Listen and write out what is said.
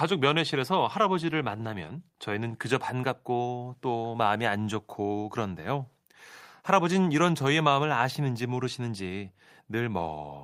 가족 면회실에서 할아버지를 만나면 저희는 그저 반갑고 또 마음이 안 좋고 그런데요. 할아버진 이런 저희의 마음을 아시는지 모르시는지 늘 멍하니